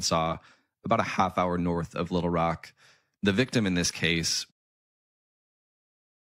Arkansas, about a half hour north of Little Rock. The victim in this case was just 18 years old when he was killed.